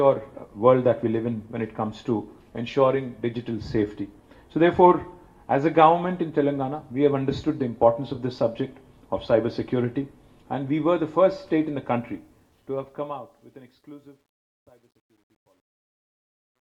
world that we live in when it comes to ensuring digital safety. So therefore, as a government in Telangana, we have understood the importance of this subject of cybersecurity. And we were the first state in the country to have come out with an exclusive cybersecurity policy. We